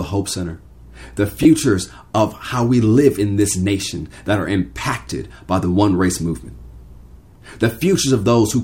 the Hope Center, the futures of how we live in this nation that are impacted by the one race movement, the futures of those who